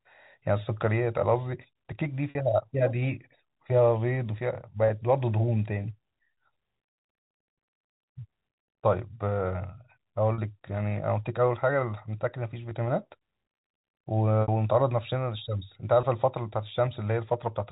يعني السكريات انا قصدي الكيك دي فيها فيها دقيق فيها بيض وفيها بقت برضه دهون تاني طيب آه، اقول لك يعني انا قلت لك اول حاجه نتاكد مفيش فيتامينات و- ونتعرض نفسنا للشمس انت عارف الفتره بتاعت الشمس اللي هي الفتره بتاعت